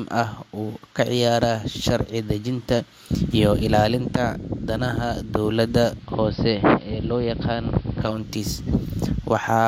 ah uu ka ciyaaraa sharci dejinta iyo ilaalinta danaha dowladaha hoose ee loo yaqaan counties. Waxaa